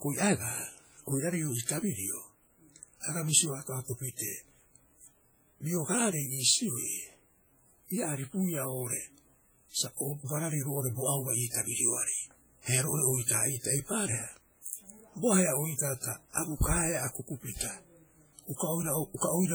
Hioko'i agaa, oiraarei ii'oo ii tabirio aga bisio ato'ato pitee, biogaarei iisioi ia aripuia oo'ore, sa ubarareu roo'ore bo auba ii tabirioarei haia roo'ore oitaa'iita eipaareha, bo ahe'a oitaa ta abukaaea akukupita uka oira uka oiraba